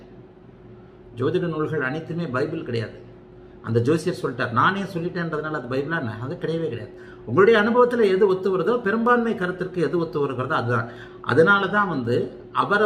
ஜோதிட நூல்கள் அனைத்துமே பைபிள் கிடையாது அந்த ஜோசியர் சொல்லிட்டார் நானே சொல்லிட்டேன்றதுனால அது பைபிளா அது கிடையவே கிடையாது உங்களுடைய அனுபவத்தில் எது ஒத்து வருதோ பெரும்பான்மை கருத்திற்கு எது ஒத்து வருகிறதோ அதுதான் அதனால தான் வந்து